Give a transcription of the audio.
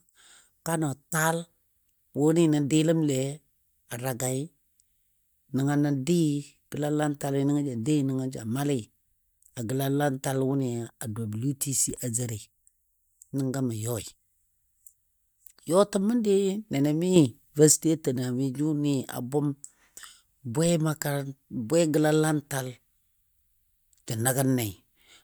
kanɔ taal wʊnɨ nə dɨləmle a Ragai, nəngo nən dɨ gəlanlantalo nəngo ja dai nəngo ja malɨ a gəlalantal wʊni a W. T. C Azare nəngo mə yɔi yɔtəm məndi nɛnɛmi Vasty a tena mi jʊnɨ a bʊm bwe makaranta bwe gəlalantal jə nəgənne